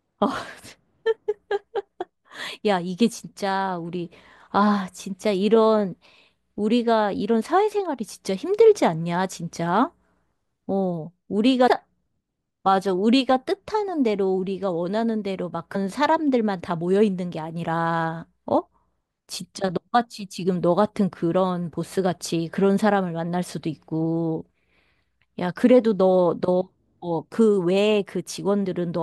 야, 이게 진짜 우리 아, 진짜 이런 우리가 이런 사회생활이 진짜 힘들지 않냐, 진짜. 어, 우리가 맞아. 우리가 뜻하는 대로, 우리가 원하는 대로 막 그런 사람들만 다 모여 있는 게 아니라, 어? 진짜 너같이 지금 너 같은 그런 보스같이 그런 사람을 만날 수도 있고, 야, 그래도 너, 너, 어, 그 외에 그 직원들은